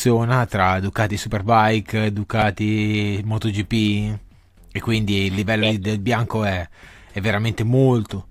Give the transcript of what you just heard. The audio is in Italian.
funziona tra Ducati Superbike, Ducati MotoGP e quindi il livello sì. Eh. del bianco è, è, veramente molto